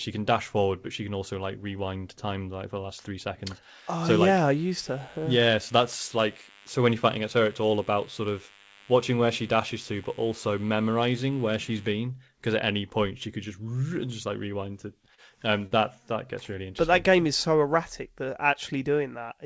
she can dash forward, but she can also like rewind time like for the last three seconds. Oh so, like, yeah, I used her. Yeah. yeah, so that's like so when you're fighting against her, it's all about sort of watching where she dashes to, but also memorizing where she's been because at any point she could just just like rewind to. Um, that that gets really interesting. But that game is so erratic that actually doing that